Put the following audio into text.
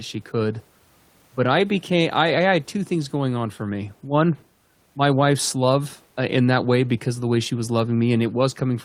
she could. But I became I, I had two things going on for me. One, my wife's love uh, in that way because of the way she was loving me, and it was coming